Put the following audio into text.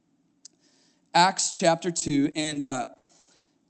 Acts chapter 2. And uh,